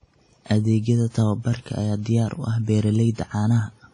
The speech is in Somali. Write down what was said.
Adeegyada tababarka ayaa diyaar u ah beeralayda caanaha.